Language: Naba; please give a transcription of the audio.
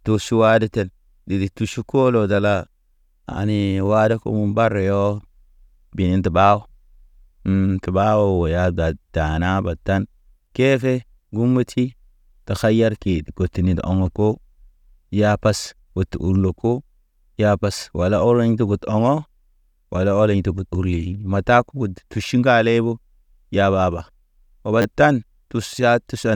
duʃou war ten ɗiɗi tuʃu ku. Kolo dala ani warko u u barə yɔ bini te. Baw. te ɓaw ya dadee. Dana batane, kefe ŋgub ŋgume ti Te koteni oŋgɔ kar ko yapas wet urlo ko yabas bas wal ya bas wall. Wala ɔrḛŋ ndu got yan Wala ɔrḛ te te gud urli mataku wud tusika ley bo yababa watan tus ya tus tusan